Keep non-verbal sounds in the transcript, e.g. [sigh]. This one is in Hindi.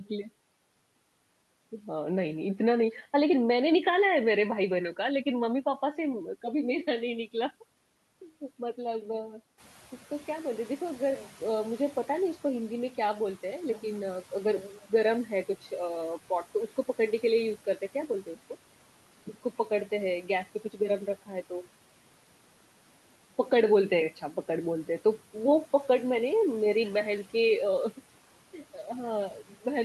निकले हाँ नहीं नहीं इतना नहीं हाँ लेकिन मैंने निकाला है मेरे भाई बहनों का लेकिन मम्मी पापा से कभी मेरा नहीं निकला मतलब अ, इसको क्या बोलते हैं? देखो अगर अ, मुझे पता नहीं उसको हिंदी में क्या बोलते हैं लेकिन अ, अगर गरम है कुछ पॉट तो उसको पकड़ने के लिए यूज करते हैं क्या बोलते हैं उसको उसको पकड़ते हैं गैस पे कुछ गरम रखा है तो पकड़ बोलते हैं अच्छा पकड़ बोलते हैं तो वो पकड़ मैंने मेरी बहन के अ, [laughs] अ, हाँ बहन